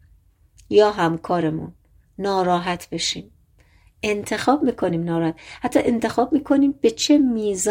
یا همکارمون ناراحت بشیم انتخاب میکنیم ناراحت حتی انتخاب میکنیم به چه میزان